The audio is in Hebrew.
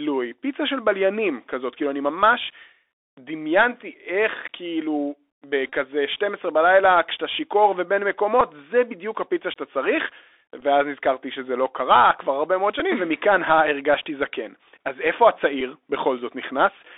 פיצה של בליינים כזאת, כאילו, אני ממש דמיינתי איך, כאילו, בכזה 12 בלילה, כשאתה שיכור ובין מקומות, זה בדיוק הפיצה שאתה צריך. ואז נזכרתי שזה לא קרה כבר הרבה מאוד שנים, ומכאן הרגשתי זקן. אז איפה הצעיר בכל זאת נכנס?